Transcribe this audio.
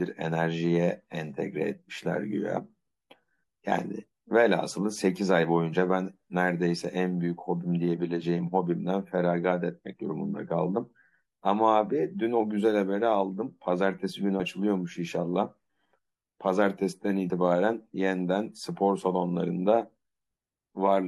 enerjiye entegre etmişler güya. Yani velhasılı 8 ay boyunca ben neredeyse en büyük hobim diyebileceğim hobimden feragat etmek durumunda kaldım. Ama abi dün o güzel haberi aldım. Pazartesi günü açılıyormuş inşallah. Pazartesiden itibaren yeniden spor salonlarında varlığımı